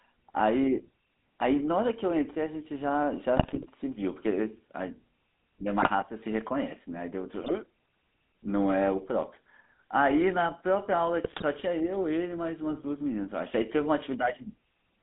Aí, aí na hora que eu entrei, a gente já, já se, se viu, porque eles- a mesma raça se reconhece, né? Aí deu, outro, "Hã? não é o próprio. Aí na própria aula só tinha eu, ele e mais umas duas meninas, eu acho. Aí teve uma atividade.